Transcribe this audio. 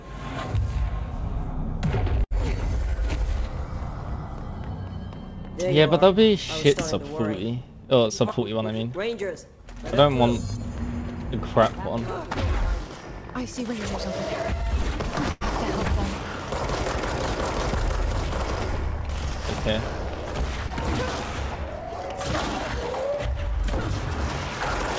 Yeah, but that'll be shit sub 40. Oh, sub 41, I mean. Rangers, I don't want a crap one. I see Rangers over there. Okay.